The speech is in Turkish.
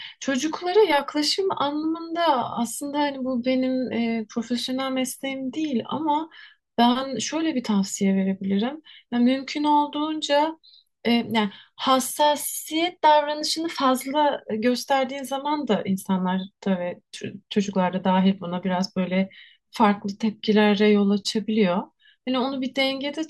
Çocuklara yaklaşım anlamında aslında hani bu benim e, profesyonel mesleğim değil ama ben şöyle bir tavsiye verebilirim. Yani mümkün olduğunca e, yani hassasiyet davranışını fazla e, gösterdiğin zaman da insanlar da ve ç- çocuklar da dahil buna biraz böyle farklı tepkilere yol açabiliyor. Yani onu bir dengede